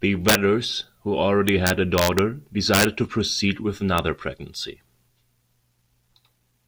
The Vetters, who already had a daughter, decided to proceed with another pregnancy.